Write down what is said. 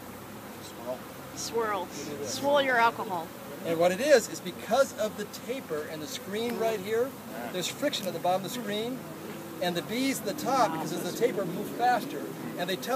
Swirl. Swirl. Swirl your alcohol. And what it is, is because of the taper and the screen right here, there's friction at the bottom of the screen, and the bees at the top, because as the taper moves faster, and they tumble.